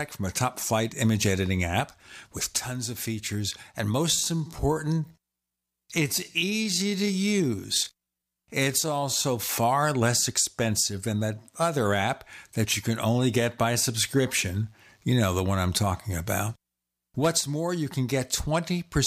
from a top flight image editing app with tons of features, and most important, it's easy to use. It's also far less expensive than that other app that you can only get by subscription. You know, the one I'm talking about. What's more, you can get 20%